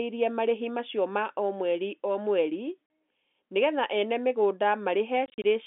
marĩhi macio ma o mweri, o mweri, nĩgetha ene mĩgũnda marĩhe cirĩ